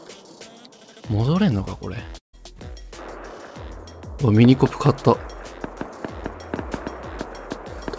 戻れんのか、これ。あ、ミニコプ買った。飛